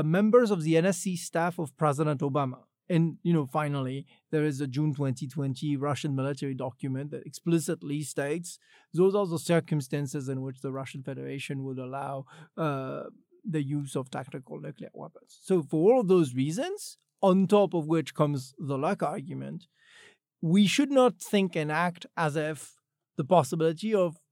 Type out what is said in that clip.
members of the NSC staff of President Obama. And, you know, finally, there is a June 2020 Russian military document that explicitly states those are the circumstances in which the Russian Federation would allow uh, the use of tactical nuclear weapons. So, for all of those reasons, on top of which comes the luck argument, we should not think and act as if the possibility of